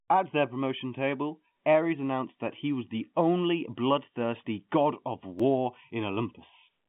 At their promotion table, Ares announced that he was the only bloodthirsty god of war in Olympus.